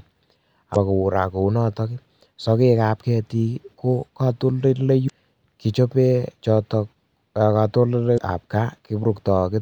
kora kou noto sokek ab ketik ko katoldoleiwek ab kaa kiburuktoi